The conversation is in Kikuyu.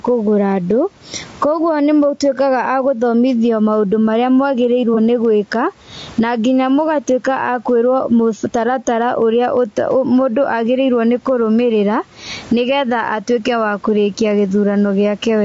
kũgũra andũ , kogũo nĩ mũtũĩkaga agũthomithio maũndũ marĩa mwagĩrĩirwo nĩ gwĩka, na ngĩnya mũgatwĩka a kwĩrwo mũtaratara ũrĩa mũndũ agrĩrĩirwo nĩ kũrũmĩrĩra, nĩgetha atwĩke wa kũrĩkia gũthũrano gĩake